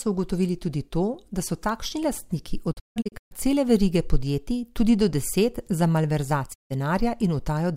so ugotovili tudi to, da so takšni lastniki odprli kar cele verige podjetij, tudi do deset, za malverzacije denarja in utajo